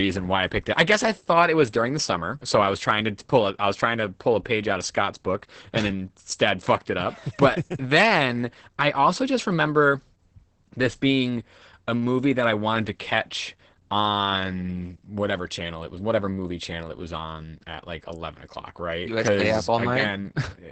reason why I picked it. I guess I thought it was during the summer, so I was trying to pull it. I was trying to pull a page out of Scott's book, and instead fucked it up. But then I also just remember this being a movie that I wanted to catch on whatever channel it was, whatever movie channel it was on at like eleven o'clock, right? Because again,